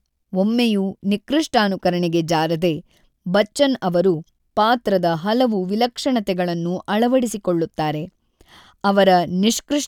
ಒಮ್ಮೆಯೂ ನಿಕೃಷ್ಟಾನುಕರಣೆಗೆ ಜಾರದೆ, ಬಚ್ಚನ್ ಅವರು ಪಾತ್ರದ ಹಲವು ವಿಲಕ್ಷಣತೆಗಳನ್ನು ಅಳವಡಿಸಿಕೊಳ್ಳುತ್ತಾರೆ, ಅವರ ನಿಷ್ಕೃಷ್ಟವಾದ